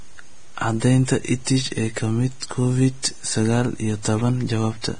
Caddeynta EdTech ee ka timid Covid sagaal iyo tobbaan Jawaabta.